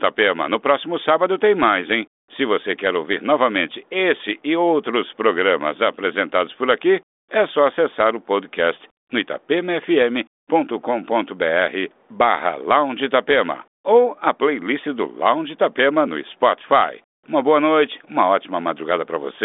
Itapema. No próximo sábado tem mais, hein? Se você quer ouvir novamente esse e outros programas apresentados por aqui, é só acessar o podcast no itapemafm.com.br barra Lounge Itapema ou a playlist do Lounge Itapema no Spotify. Uma boa noite, uma ótima madrugada para você,